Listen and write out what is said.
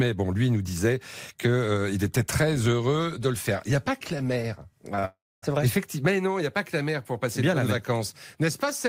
Mais bon, lui nous disait qu'il euh, était très heureux de le faire. Il n'y a pas que la mer. Voilà. c'est vrai. Effectivement. Mais non, il n'y a pas que la mer pour passer de bonnes vacances. N'est-ce pas,